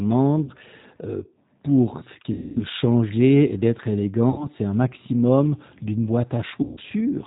Salamandre, pour ce qui changer et d'être élégant, c'est un maximum d'une boîte à chaussures.